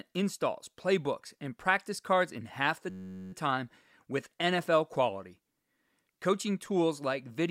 installs, playbooks, and practice cards in half the time with NFL quality. Coaching tools like video